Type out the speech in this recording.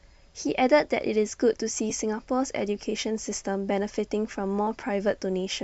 he added that IT is good to see Singapore's education system benefiting from more private donations